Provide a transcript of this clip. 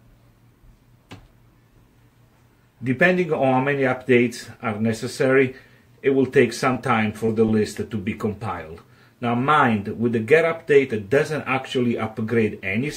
Depending on how many updates are necessary, it will take some time for the list to be compiled. Now mind, with the get update, it doesn't actually upgrade any